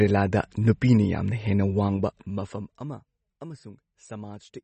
ꯀꯦꯔꯂꯥꯗꯥ ꯅꯨꯄꯤꯅ ꯌꯥꯝꯅ ꯍꯦꯟꯅ ꯋꯥꯡꯕ ꯃꯐꯝ ꯑꯃ ꯑꯃꯁꯨꯡ ꯁꯃꯥꯖꯇ